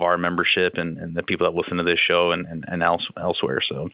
our membership and, and the people that listen to this show and and, and else, elsewhere. So